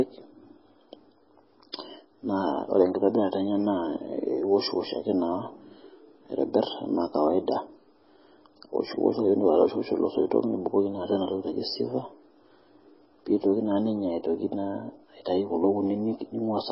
naa ore nkibirata enye naa iosh'osh naa aitibir anaa kawaida aosh'osho ore piindip lelo soito nibukoki atu ena toki naji siever neitoki naa ninye aitoki naa aitai kulo kuninik neing'ua